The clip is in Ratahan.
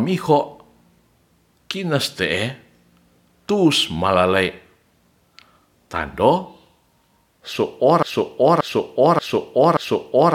mamiho kinas te e tus malaei tanto su oras